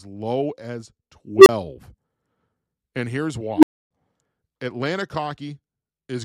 low as 12. And here's why Atlantic hockey is